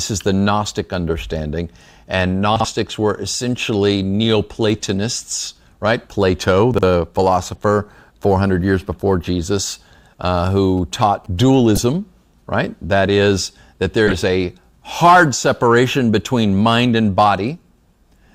This is the Gnostic understanding. And Gnostics were essentially Neoplatonists, right? Plato, the philosopher 400 years before Jesus, uh, who taught dualism, right? That is, that there is a hard separation between mind and body.